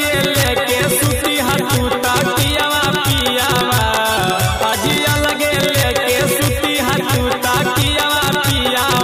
लेके सु